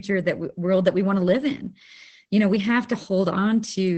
that world that we want to live in. You know, we have to hold on to